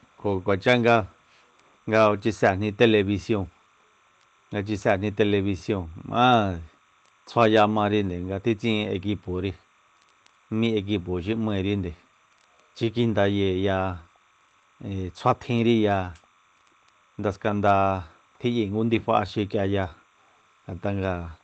kjo kucha nga chaséjni telebision nga chaséjni telebision maádre tsjuaya marinde nga tjitsi'in ekipori mí ekipo xi m'aeri nde chikjindayeya tsjuatjinriya nga skanda tjin'yí ngu ndifa axi k'iaya ngat'a nga